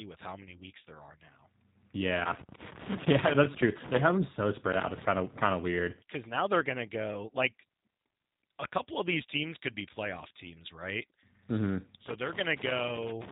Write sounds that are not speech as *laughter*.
with how many weeks there are now. Yeah, *laughs* yeah, that's true. They have them so spread out. It's kind of kind of weird. Because now they're gonna go like a couple of these teams could be playoff teams, right? Mm-hmm. So they're gonna go